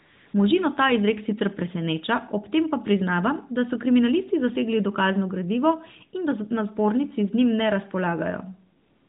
Možino ta izrek sicer preseneča, ob tem pa priznava, da so kriminalisti zasegli dokazno gradivo in da na zbornici z njim ne razpolagajo.